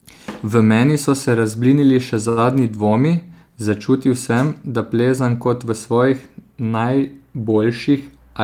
V meni so se razblinili še zadnji dvomi, začutil sem, da plezam kot v svojih najboljših